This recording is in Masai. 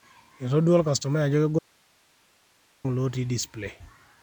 etodua olkastomai ajo kegol looti display